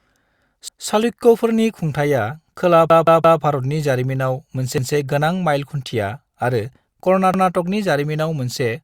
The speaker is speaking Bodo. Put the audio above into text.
चालुक्यफोरनि खुंथाया खोला भारतनि जारिमिनाव मोनसे गोनां माइल खुन्थिया आरो कर्नाटकनि जारिमिनाव मोनसे